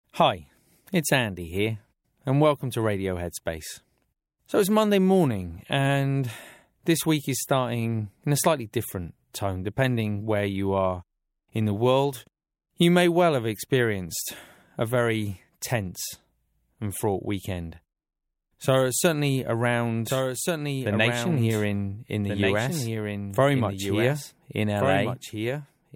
Hi, it's Andy here, and welcome to Radio Headspace. So it's Monday morning, and this week is starting in a slightly different tone, depending where you are in the world. You may well have experienced a very tense and fraught weekend. So, certainly around the nation here in, in the US, very much here in LA,